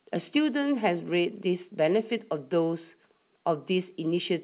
a student has reaped this benefits of those of these initiatives